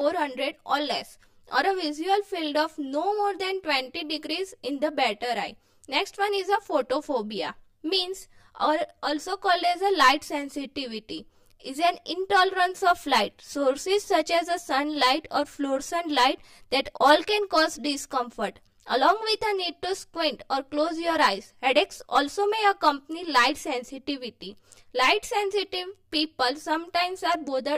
400 or less or a visual field of no more than 20 degrees in the better eye. Next one is a photophobia means or also called as a light sensitivity is an intolerance of light. Sources such as the sunlight or fluorescent light that all can cause discomfort along with a need to squint or close your eyes. Headaches also may accompany light sensitivity. Light sensitive people sometimes are bothered